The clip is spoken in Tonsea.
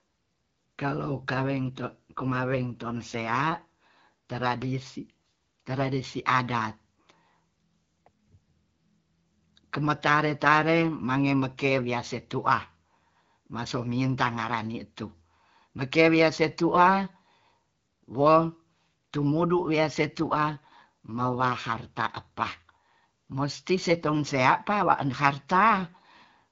Kalau kaweng to kumaweng tonsea tradisi. tradisi adat kemetare tare mange meke wiase tu'a maso minta ngara ni tu meke wiase tu'a wong tumudu wease tua mala harta appa musti se tonsea pala harta